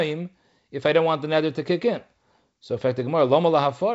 hayoim if I don't want the nether to kick in. So, in fact, the Gemara, lomala hafarit.